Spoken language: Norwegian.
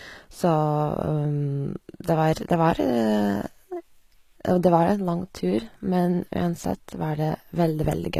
så det var det var og det var en lang tur, men uansett var det veldig, veldig